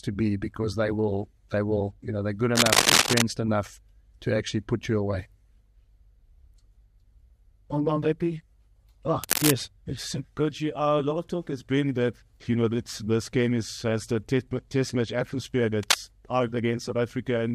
to be because they will they will you know they're good enough, experienced enough to actually put you away. On Bambepi, Oh, yes, it's good. Uh, a lot of talk has been that you know this this game is has the test, test match atmosphere that's out against South Africa, and